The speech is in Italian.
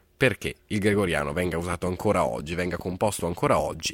perché il gregoriano venga usato ancora oggi, venga composto ancora oggi